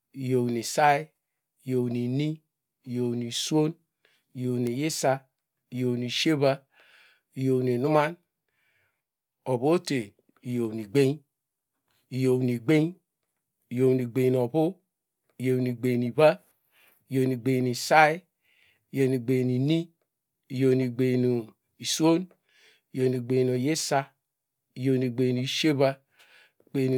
iyowu nuisay iyow nu ovu iyow na iva iyowu nuosay iyow nu ini iyow nuisuon iyow nu iyisa iyowu nu ishieva iyow nu inuman ovu ote iyow nu igben iyow nuigberi iyow nu egben nu ova iyow ma egbein nu iva iyow nu egben nu isay iyow nu igben mini iyow nu igem nu iswon iyow nu egben nu iyisa iyow nu egben nu ishieva